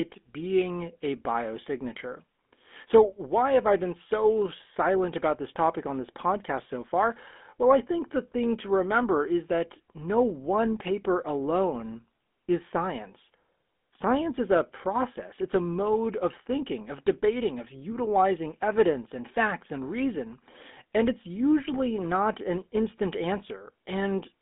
it being a biosignature. So, why have I been so silent about this topic on this podcast so far? Well, I think the thing to remember is that no one paper alone is science. Science is a process, it's a mode of thinking, of debating, of utilizing evidence and facts and reason. And it's usually not an instant answer, and